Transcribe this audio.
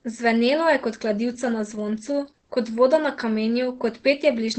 Zvenelo je kot kladivca na zvoncu, kot voda na kamenju, kot petje bližnje